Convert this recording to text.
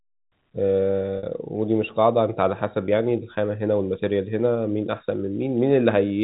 آه، ودي مش قاعدة انت على حسب يعني الخامة هنا والماتيريال هنا مين احسن من مين مين اللي